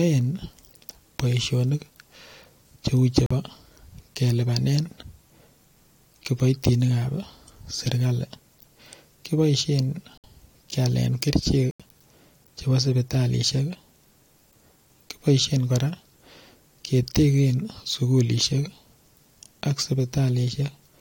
boishonik cheu chebo kelipanen kiboitinik ap serikali kiboishen kialen kerchek chebo sipitalishek kiboishen kora keteken sukulishek ak sipitalishek